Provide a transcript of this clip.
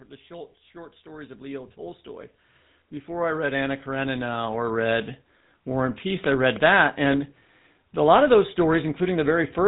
her, the short, short stories of Leo Tolstoy. Before I read Anna Karenina or read War and Peace, I read that. And a lot of those stories, including the very first